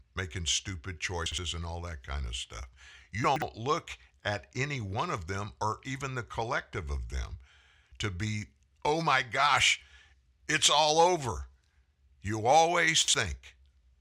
making stupid choices and all that kind of stuff you don't look at any one of them or even the collective of them to be, oh my gosh, it's all over. You always think